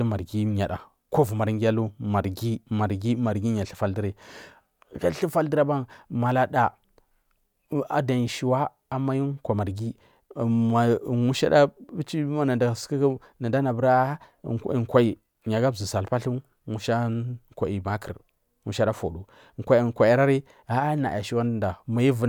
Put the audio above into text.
du marghi gada kuvumari giu alu marghi marghi yu athutal duri giu ahfal duri ban malada adayan shuwa abai marghi mushada bichi du suku anu aburi kwai yu aga gusal pathu musha kwayi makur mushada fodu kwayiri anada shuwa duda mayu ivuna